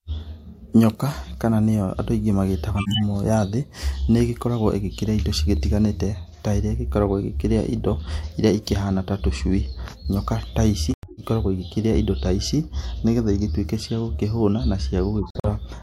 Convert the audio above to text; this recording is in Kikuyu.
Nyoka kana nĩyo andũ aingĩ magĩtaga nyamũ ya thĩ, nĩ ĩgĩkoragwo ĩgĩkĩrĩa indo cigĩtiganĩte, ta ĩrĩa ĩgĩkoragwo ĩkĩrĩa indo iria ikĩhana ta tũcui. Nyoka ta ici ikoragwo igĩkĩrĩa indo ta ici nĩ getha igĩtuĩke cia gũkĩhũna na caigũgĩkũra.